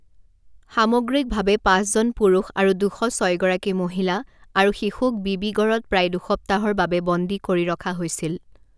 সামগ্ৰিকভাৱে পাঁচজন পুৰুষ আৰু দুশ ছয়গৰাকী মহিলা আৰু শিশুক বিবিগড়ত প্ৰায় দুসপ্তাহৰ বাবে বন্দী কৰি ৰখা হৈছিল।